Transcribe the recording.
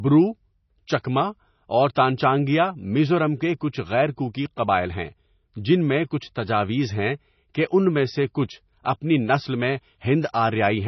برو، چکما، اور تانچانگیا میزورم کے کچھ غیر کوکی قبائل ہیں، جن میں کچھ تجاویز ہیں کہ ان میں سے کچھ اپنی نسل میں ہند آریائی